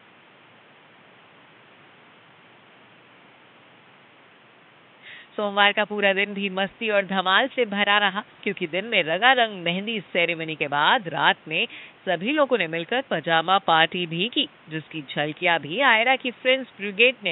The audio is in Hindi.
सोमवार का पूरा दिन भी मस्ती और धमाल से भरा रहा क्योंकि दिन में रंगारंग मेहंदी सेरेमनी के बाद रात में सभी लोगों ने मिलकर पजामा पार्टी भी की जिसकी झलकियां भी आयरा की फ्रेंड्स ब्रिगेड ने